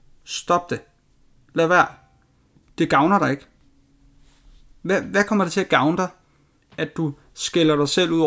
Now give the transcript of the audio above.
Stop det. Lad være. Det gavner dig ikke. Hvad, hvad kommer det til at gavne dig, at du skælder dig selv ud